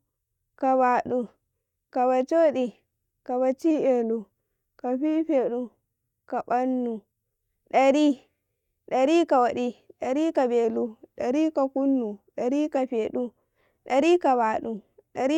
ka baɗu, ka bachoɗi, ka baci belu, ka fifeɗu, ka bannu, ɗari, ɗari ka waɗi, ka feɗu, ɗarika baɗu, ɗarika